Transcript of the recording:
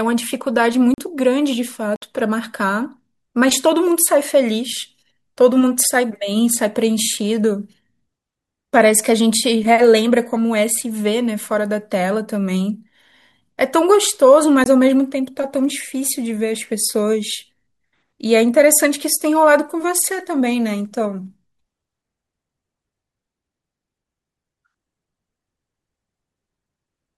uma dificuldade muito grande, de fato, para marcar, mas todo mundo sai feliz, todo mundo sai bem, sai preenchido. Parece que a gente relembra como é se ver, né, fora da tela também. É tão gostoso, mas ao mesmo tempo tá tão difícil de ver as pessoas. E é interessante que isso tem rolado com você também, né? Então.